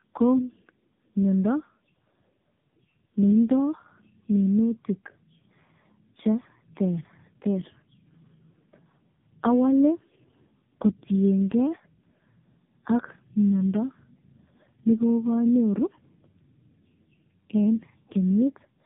ko mnyondo neindo minutik cheterter ,awake kotienke ak mnyando nekoknyoru eng kenyit